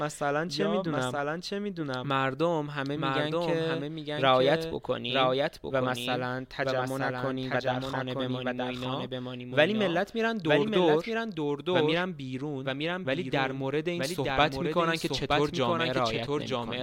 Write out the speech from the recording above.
یا مثلا چه میدونم مردم همه میگن که رعایت بکنیم و مثلا تجمع نکنیم و در خانه بمانیم و اینا ولی ملت میرن دور دور و میرن بیرون ولی در مورد این صحبت میکنن که چطور جامعه